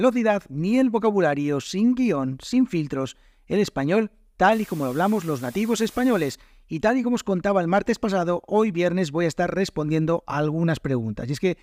velocidad ni el vocabulario, sin guión, sin filtros, el español tal y como lo hablamos los nativos españoles. Y tal y como os contaba el martes pasado, hoy viernes voy a estar respondiendo algunas preguntas. Y es que